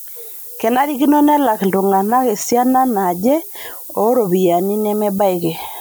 Kenarikino nelak ltung'ana esiana naaje oo ropiyiani nemebaiki